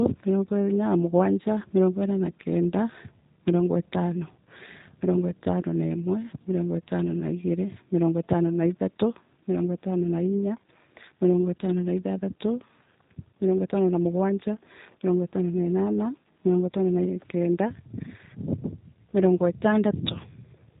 mirongo ina na mugwanja, mirongo ina na inyanya, mirongo ina na kenda, mirongo ithano, mirongo ithano na imwe, mirongo itano na igiri, mirongo itano na ithatu, mirongo itano na inya, mirongo ithano na ithano, mirongo itano na ithatu, mirongo itano na mugwanja, mirongo itano na inyanya, mirongo itano na kenda, mirongo itandetu,